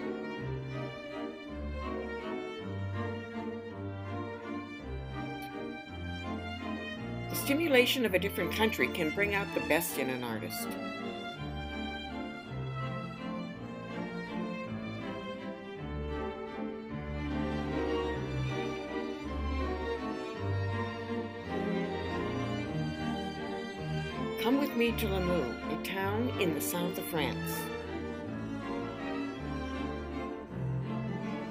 The stimulation of a different country can bring out the best in an artist. Come with me to Limoux, a town in the south of France.